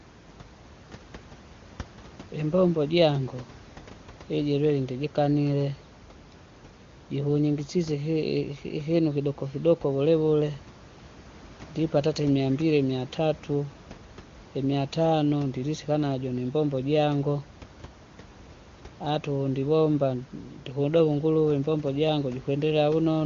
imbombo jangu, iji lwiri ndijikanile, jikunyingisisye ihi- ihi- ihinu fidoko fidoko wulewule, ndipata ata imiambili, imiatatu, imiatano ndilisika najo nimbombo jango. ata undivomba ndu- ndihudoma unguluwe imbombo jangu jikwendelea vunono,